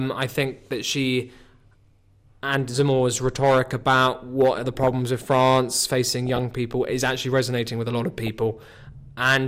I think that she and Zemmour's rhetoric about what are the problems with France facing young people is actually resonating with a lot of people. And